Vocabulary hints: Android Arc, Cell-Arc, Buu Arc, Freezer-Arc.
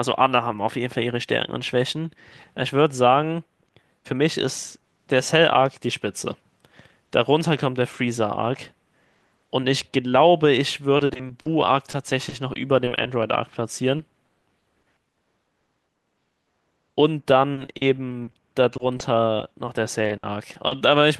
also alle haben auf jeden Fall ihre Stärken und Schwächen. Ich würde sagen, für mich ist der Cell-Arc die Spitze. Darunter kommt der Freezer-Arc. Und ich glaube, ich würde den Boo-Arc tatsächlich noch über dem Android-Arc platzieren. und dann eben darunter noch der Serien Arc. Und, aber ich